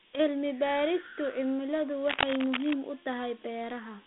Cilmi-baarista cimiladu waxay muhiim u tahay beeraha.